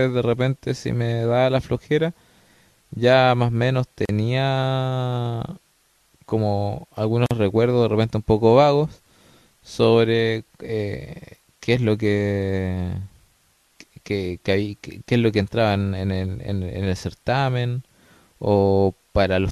de repente si me daba la flojera, ya más o menos tenía como algunos recuerdos de repente un poco vagos sobre eh, qué es lo que, que, que habí- que- qué es lo que entraba en, en el, en- en el certamen o para los